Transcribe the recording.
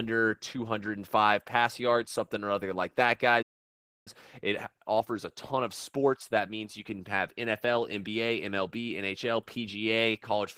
under 205 pass yards, something or other like that, guys. It offers a ton of sports. That means you can have NFL, NBA, MLB, NHL, PGA, college